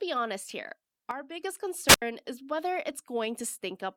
be honest here. Our biggest concern is whether it's going to stink up